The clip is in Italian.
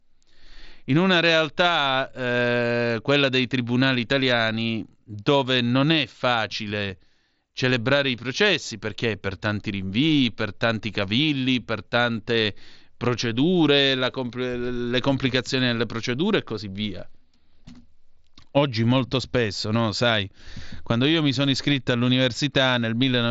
In una realtà, eh, quella dei tribunali italiani, dove non è facile celebrare i processi perché per tanti rinvii, per tanti cavilli, per tante procedure, compl- le complicazioni delle procedure e così via. Oggi molto spesso, no? Sai, quando io mi sono iscritto all'università nel